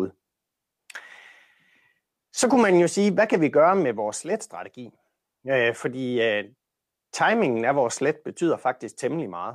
Så kunne man jo sige, hvad kan vi gøre med vores slet-strategi? Øh, fordi øh, timingen af vores slet betyder faktisk temmelig meget.